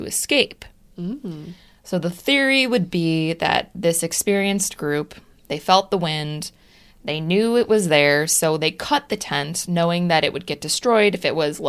escape. Mm-hmm. So the theory would be that this experienced group, they felt the wind, they knew it was there, so they cut the tent, knowing that it would get destroyed if it was